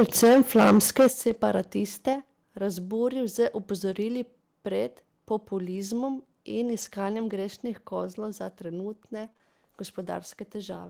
predvsem flamske separatiste razburil z opozorili pred populizmom in iskanjem grešnih kozlov za trenutne gospodarske težave.